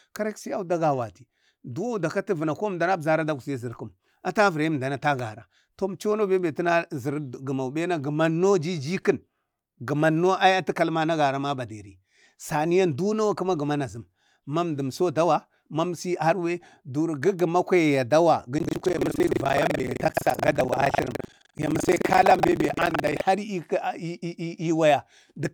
karek siyau da gawati duwa da kati vunakou əmdau abzara da uzge zarkam, ata vəraye əndan atagara. to əmcho no beube zara gəmau ɓena gəmanno jijikam. Gəmanno ai ata kalman agaran a baderi, saniyan dunowan kəma gəmanno azam. Ma əmdamso a dawa, ma amsi arire durigəgəmu gənchi kwaya ye dawa, gənchu kwaya ya məsək vayambe ya dawa atlərəm. Məsayi kalan bembe ana dai har i i i waya,